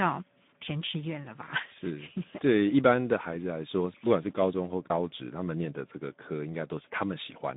到填志愿了吧？是对一般的孩子来说，不管是高中或高职，他们念的这个科应该都是他们喜欢